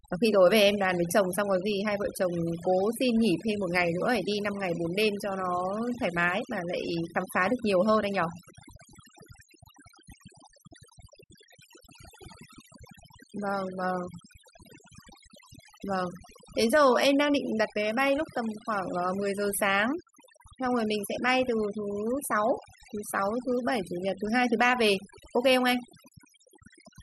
và khi tối về em đàn với chồng xong có gì hai vợ chồng cố xin nghỉ thêm một ngày nữa để đi 5 ngày 4 đêm cho nó thoải mái mà lại khám phá được nhiều hơn anh nhở vâng vâng Vâng. Thế giờ em đang định đặt vé máy bay lúc tầm khoảng ờ, 10 giờ sáng. Xong rồi mình sẽ bay từ thứ sáu, thứ sáu, thứ bảy, chủ nhật, thứ hai, thứ ba về. Ok không anh?